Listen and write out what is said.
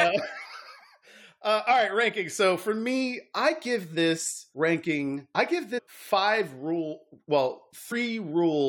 Uh, all right, ranking. So for me, I give this ranking, I give five rule, well, three rules